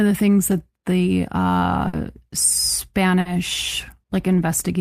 of the things that the uh, Spanish like investigative